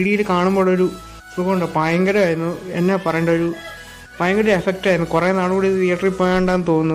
ഡിയിൽ കാണുമ്പോഴൊരു സുഖമുണ്ട് ഭയങ്കരമായിരുന്നു എന്നാ പറയേണ്ട ഒരു ഭയങ്കര എഫക്റ്റ് ആയിരുന്നു കുറേ നാളുകൂടി തിയേറ്ററിൽ പോയാണ്ടാന്ന് തോന്നുന്നു